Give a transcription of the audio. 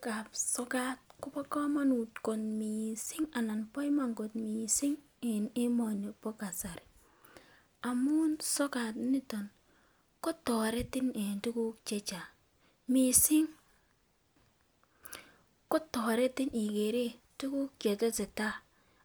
sokat Kobo komonut kot missing anan bo Iman kot missing en emoni nibo kasari amun sokat niton kotoretin en tukuk chechang missing kotoreti ikere tukuk chetesetai